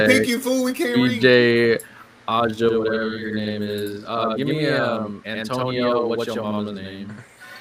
pick you fool. We can't DJ, Aja, whatever your name is. Uh, give me um Antonio. What's your mama's name?